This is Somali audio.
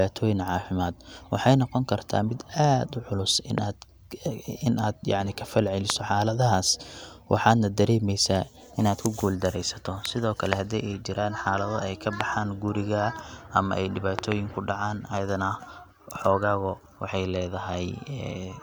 dibaatoyin xumaad, waxaayna noqon kartaa mid aad uculus in aad kafal celiso xaaladahaas, waxaadna dareemeysa inaad ku guul dareesato sido kale hadii aay jiraan xalada aay kabaxaan guriga ama aay dibaatoyin kudacaan ayadana xoogaa waxaay ledahay